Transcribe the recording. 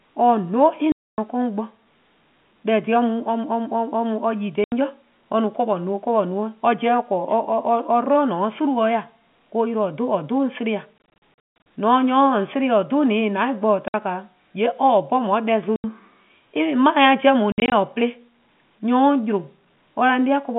or :se no-' any nyor 'do 'on bo, deh :eh :korn dhih or 'yi dha 'on ybei' or no :kaa :on 'ye no 'o, :kaa :on 'ye 'o eh: or 'jeh or 'dlu :ne 'o :gwie'i 'weh :e, or-: 'yle :or 'dhu on 'sleh :eh, :mor nyor 'dhu :on 'slen :mor ta-eh :dou'+ bo to,:yee' or :se-' 'bhorn :on 'ye den zon no :dhih 'o. Even 'mae: :shih-a 'jeh :daa :mor :on ta-ih plo, :mor nyor 'yli on 'an 'de-di :an-a'a: :'mae-dhih :daa ka